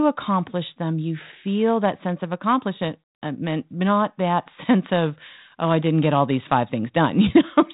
accomplish them, you feel that sense of accomplishment, uh, not that sense of, oh, I didn't get all these five things done. You know,